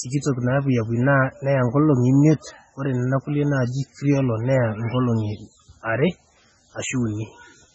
sikitok nepuyiapuy neya nkolong'i imiet ore nena kulie naaji criollo neya nkolong'i 2 ashu uni